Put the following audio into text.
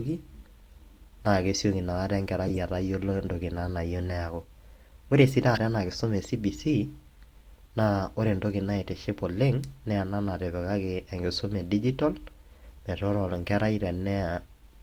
toki naa kesioki inakata enkerai atayiolo entoki nayieu neaku. Ore sii taata ena kisuma ecbc naa ore entoki naitiship oleng naa ena natipikaki enkisuma edigital meetaa ore enkerai tenaa